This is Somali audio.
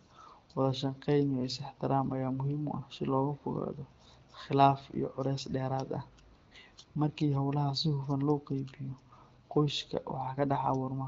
adag, marki holaha si hufan loo qeyniyo qoyska waxaay helaan